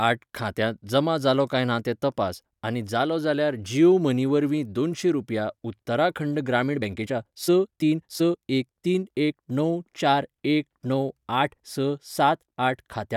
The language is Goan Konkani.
आठ खात्यांत जमा जालो काय ना तें तपास, आनी जालो जाल्यार जीयो मनी वरवीं दोनशें रुपया उत्तराखंड ग्रामीण बैंकेच्या स तीन स एक तीन एक णव चार एक णव आठ स सातआठ खात्यांत